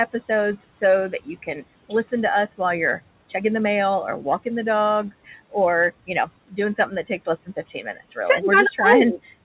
episodes so that you can listen to us while you're checking the mail or walking the dogs or you know doing something that takes less than 15 minutes really sitting we're just trying pool.